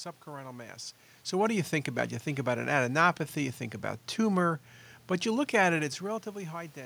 a subcarinal mass. So what do you think about? You think about an adenopathy, you think about tumor, but you look at it, it's relatively high